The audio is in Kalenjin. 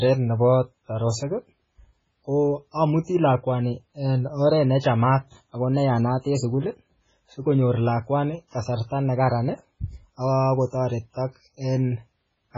siret nebo ko amuti lakwani en oret nechamat ak neyanat en sukul sikonyor kasarta nekaran akotoretok en